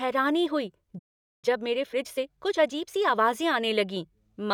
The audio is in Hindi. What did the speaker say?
हैरानी हुई जब मेरे फ्रिज से कुछ अजीब सी आवाजें आने लगीं